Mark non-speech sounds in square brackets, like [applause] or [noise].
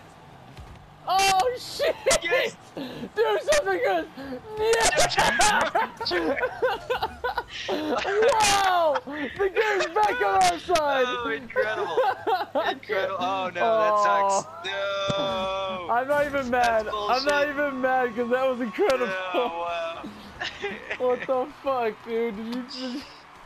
Oh shit! Yes! Do something good! Yeah! wow! The game's back on our side! Oh, incredible! Incredible! Oh no, oh. that sucks! No! I'm not even mad. I'm not even mad because that was incredible. No, wow. Uh, [laughs] what the fuck, dude? Did you just?